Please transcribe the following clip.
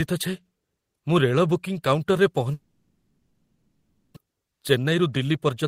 ଯେ ମୁଁ ରେଳ ବୁକିଂ କାଉଣ୍ଟର୍‌ରେ ପହଞ୍ଚିବା ଚେନ୍ନାଇରୁ ଦିଲ୍ଲୀ ପର୍ଯ୍ୟନ୍ତ